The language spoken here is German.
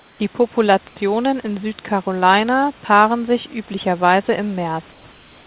Die Populationen in Süd-Carolina paaren sich üblicherweise im März.